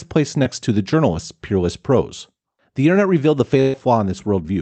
placed next to the journalist's peerless prose. The internet revealed the fatal flaw in this worldview.